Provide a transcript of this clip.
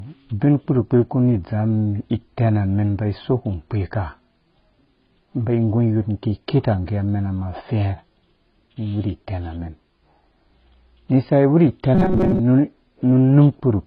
ubin kpurkpii kuni dzamum itenamen mba soku kpeka ba ngu iyorhmum keke tangge ananamumafɛr mi wurhi tɛn amen mi saki wurhi tɛn amen nu num kpurkpii